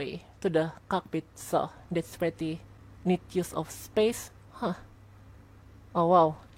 to the cockpit so that's pretty neat use of space huh oh wow